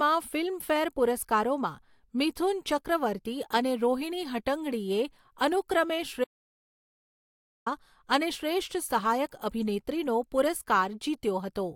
Filmfare પુરસ્કારોમાં, મિથુન ચક્રવર્તી અને રોહિણી હટ્ટંગડીએ અનુક્રમે શ્રેષ્ઠ અને શ્રેષ્ઠ સહાયક અભિનેત્રીનો પુરસ્કાર જીત્યો હતો.